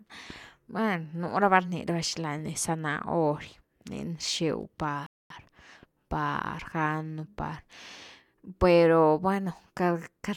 buen, nú rava rni raba xilani zanahori ni rxiu par-par ganu par, pero bueno cad